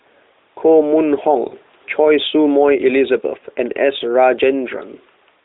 Koh Mun Hong Choy Su Moi Elizabeth and S Rajendran